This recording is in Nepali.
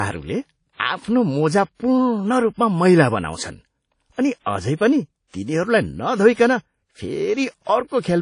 केटाहरूले आफ्नो मोजा पूर्ण रूपमा मैला बनाउँछन् अनि अझै पनि तिनीहरूलाई नधोइकन फेरि अर्को खेलमा